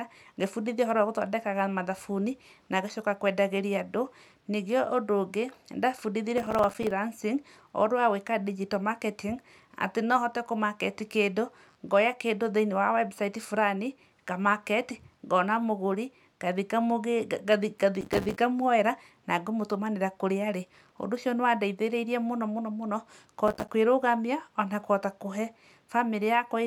Ngĩĩbundithia ũhoro wa gũthondekaga mathabuni na ngacoka kwendagĩria andũ. Ningĩ ũndũ ũngĩ, nĩ ndeebundithirie ũhoro wa freelancing, ũhoro wa gwĩka digital marketing, atĩ no hote kũ market kĩndũ, ngaoya kĩndũ thĩiniĩ wa website fulani, nga market, ngaona mũgũri, ngathi ngamũgĩrĩra ngathi ngathi ngamũoera na ngamũtũmanĩra kũrĩa arĩ. Ũndũ ũcio nĩ wa ndeithĩrĩirie mũno mũno mũno kũhota kwĩrũgamia, o na kũhota kũhe bamĩrĩ yakwa